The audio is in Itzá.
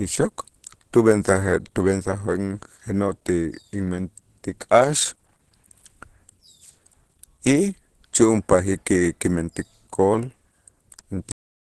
xok tub'ensaje tub'ensajenoo' ti inmen ti k'aax y chu'unpajij ki- kimentik kol intenej